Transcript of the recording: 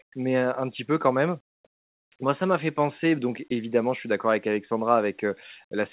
mais un petit peu quand même. Moi, ça m'a fait penser, donc évidemment, je suis d'accord avec Alexandra avec la